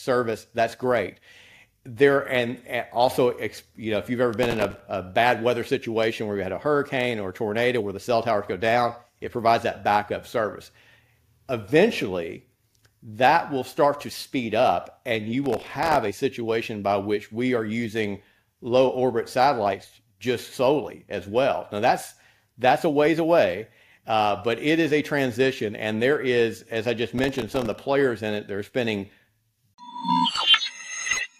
service, that's great. There and, and also, you know, if you've ever been in a, a, bad weather situation where you had a hurricane or a tornado where the cell towers go down, it provides that backup service. Eventually, that will start to speed up and you will have a situation by which we are using low orbit satellites just solely as well. Now that's that's a ways away, uh, but it is a transition, and there is, as I just mentioned, some of the players in it. They're spending